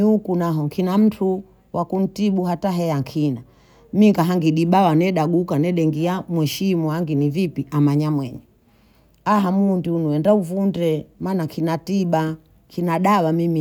huku naho nkina mtu wa kuntibu hata heya nkina, mi nkahangi dibawa neda guka, neda engia mwe shimo, hange ni vipi amanya mwenye, aha mundu nwenda uvunde maana nkina tiba, nkina dawa mimi